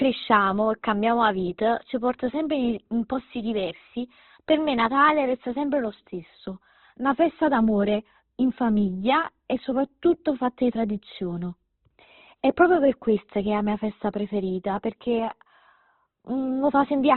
cresciamo e cambiamo 'a vita ci porta sempre in posti diversi e p' me Natale diventa sempre lo stesso. 'Na festa d'amore in famiglia e soprattutto fatto 'e tradizion. È proprio p' questo che è la mia festa preferita, pecchè m' fa sentì a